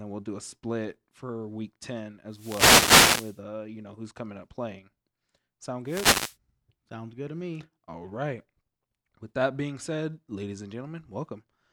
then we'll do a split for week 10 as well with uh you know who's coming up playing. Sound good? Sounds good to me. All right. With that being said, ladies and gentlemen, welcome.